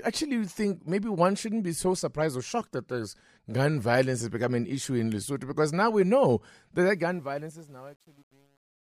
actually think maybe one shouldn't be so surprised or shocked that there's gun violence has become an issue in Lesotho because now we know that, that gun violence is now actually being